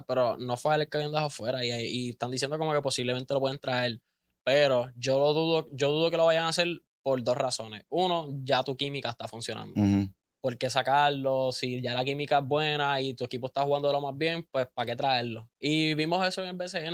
pero no fue el que habían dejado fuera y, y, están diciendo como que posiblemente lo pueden traer, pero yo lo dudo, yo dudo que lo vayan a hacer por dos razones. Uno, ya tu química está funcionando. porque ¿Por qué sacarlo? Si ya la química es buena y tu equipo está jugando lo más bien, pues ¿para qué traerlo? Y vimos eso en el BCN,